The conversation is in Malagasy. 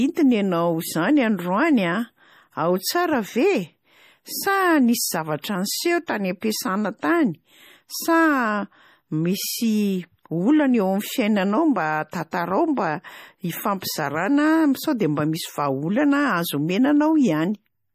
kizitina ianao zany androany a! Ao tsara ve? Sa nisy zavatra niseho tany am-piasana tany? Sa misy olana eo am'fiainanao? Mba tantarao mba hifampizarana sao de mba misy vahaolana azo omena anao ihany.”